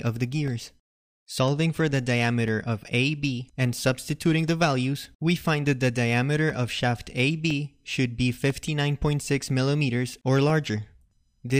of the gears. Solving for the diameter of AB and substituting the values, we find that the diameter of shaft AB should be 59.6 millimeters or larger. This